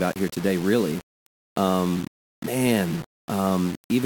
about here today, really. Um, man, um, even